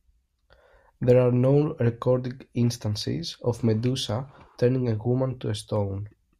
There are no recorded instances of Medusa turning a woman to stone.